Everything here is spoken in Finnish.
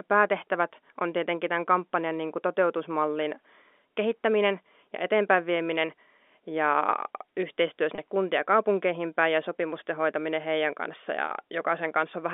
päätehtävät on tietenkin tämän kampanjan niin kuin toteutusmallin kehittäminen ja eteenpäin vieminen ja yhteistyö sinne kuntia kaupunkeihin päin ja sopimusten hoitaminen heidän kanssa. Ja jokaisen kanssa on vähän